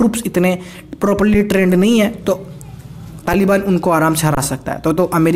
troops इतने properly trend नहीं है तो तालिबान उनको आराम से हरा सकता है तो तो